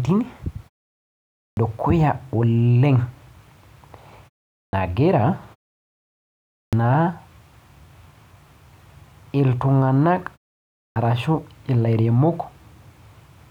edukuya oleng nagira naa iltung'anak arashu ilairemok